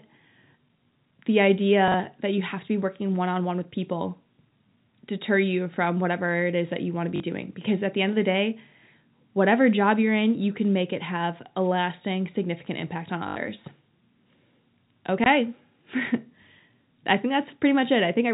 the idea that you have to be working one on one with people deter you from whatever it is that you want to be doing. Because at the end of the day, whatever job you're in, you can make it have a lasting, significant impact on others. Okay. I think that's pretty much it. I think I